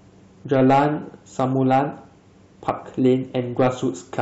Jalan Samulun Park Lane and Grassroots